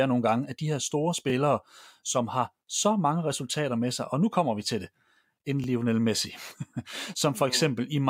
nogle gange, at de her store spillere, som har så mange resultater med sig, og nu kommer vi til det, end Lionel Messi, som for mm. eksempel i